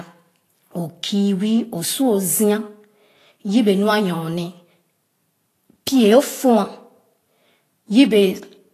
o kw wii osuo zia yebe nu anyone pie o fo'a yebe